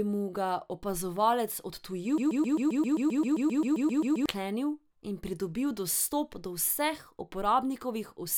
mu ga opazovalec odtujil, odklenil in pridobil dostop do vseh uporabnikovih